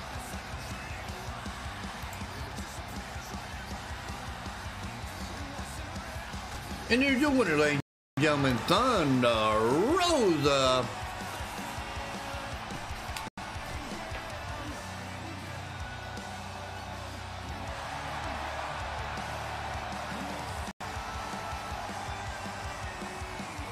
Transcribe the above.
And here's your winner, ladies and gentlemen, Thunder Rosa.